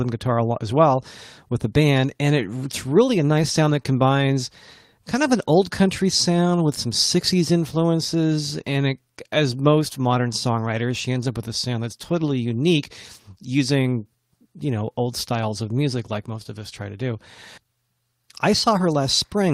guitar a lot as well with the band, and it, it's really a nice sound that combines kind of an old country sound with some 60s influences and it, as most modern songwriters she ends up with a sound that's totally unique using you know old styles of music like most of us try to do I saw her last spring